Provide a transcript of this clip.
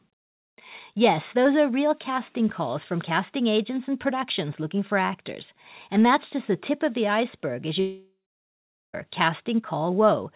Yes, those are real casting calls from casting agents and productions looking for actors. And that's just the tip of the iceberg, as you Casting Call Woe,